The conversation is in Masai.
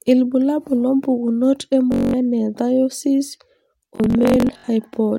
ilbulabul opukunoto emoyian e hthyosis o male